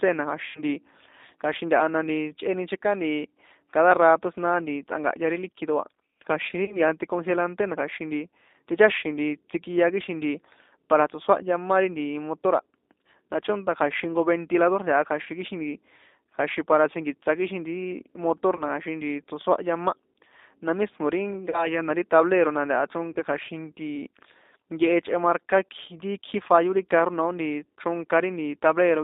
na kja̱xin nti kja̱xin ntáha na nti chꞌeni checar nti cada rato siná tsꞌanka̱hya ri líquido a kja̱xin ri nti naticongelante na kja̱xin nti tich´xi̱n nti tsikia kixin nti para tso̱soáhya má ri motor a na chónta kja̱xin jnko ventilador ntaha kja̱xin kixin nti kja̱xin para tsjínkiṭs akixin nti ti motor tso̱soăhya ma na mismi ri nkaya na ri tablero na ntaha chronka kja̱xin nkehe chꞌe marca ri kji nti fallo ri carro na ó chronka ti tablero